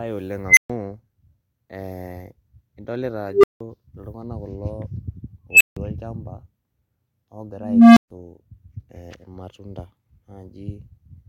baye oleng amu eh idolita iltung'anak kulo olchamba ogira eh imatunda naaji